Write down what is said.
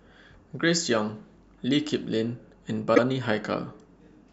Grace Young Lee Kip Lin and Bani Haykal